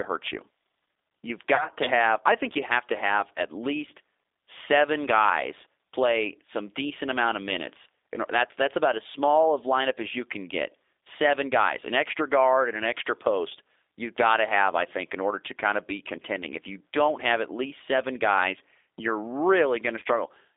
hurt you. You've got to have I think you have to have at least seven guys play some decent amount of minutes. And that's that's about as small of lineup as you can get seven guys, an extra guard and an extra post, you have got to have, I think, in order to kind of be contending. If you don't have at least seven guys, you're really going to struggle.